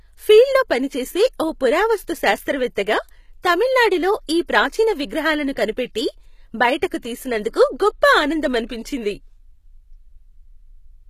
ఫీల్డ్లో పనిచేసే ఓ పురావస్తు శాస్త్రవేత్తగా, తమిళనాడులో ఈ ప్రాచీన విగ్రహాలను కనిపెట్టి, బయటికి తీసినందుకు గొప్ప ఆనందమనిపించింది.